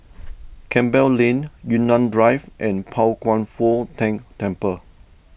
Campbell Lane Yunnan Drive and Pao Kwan Foh Tang Temple